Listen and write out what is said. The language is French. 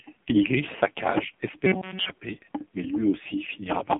Il griffe sa cage, espérant s’échapper, mais lui aussi finira par